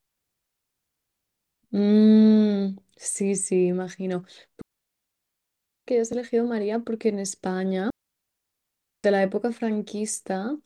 Mm, sí, sí, imagino. que hayas elegido María porque en España, la época franquista,